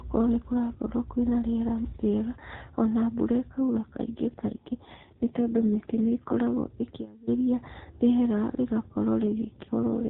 nĩgũkorwo nĩkũrakorwo kwĩnĩna rĩera rĩega, ona mbura ĩkaura kaingĩ kaingĩ, nĩ tondũ mĩtĩ nĩ ĩkoragwo ĩkĩagĩria rĩera rĩgakorwo rĩgĩkorwo rĩ